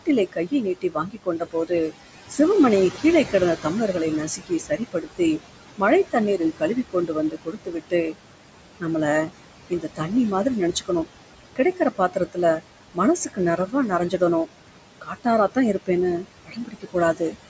பாட்டிலை கையை நீட்டி வாங்கி கொண்டபோது சிவமணி கீழே கிடந்த தமிழர்களை நசுக்கி சரிப்படுத்தி மழை தண்ணீரில் கழுவி கொண்டு வந்து கொடுத்துவிட்டு நம்மளை இந்த தண்ணி மாதிரி நினச்சிக்கணும் கிடைக்கிற பாத்திரத்தில் மனசுக்கு நிறவாக நிறைஞ்சிடணும் காட்டாராக தான் இருப்பேன்னு அடம் பிடிக்கக்கூடாது